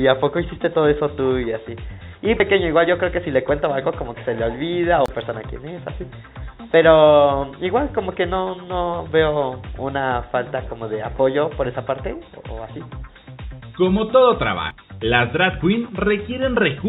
a poco hiciste todo eso tú? Y así. Y pues pequeño, igual yo creo que si le cuento algo como que se le olvida o persona quién es? Así. Pero igual como que no, no veo una falta como de apoyo por esa parte o así. Como todo trabajo, las drag queen requieren recursos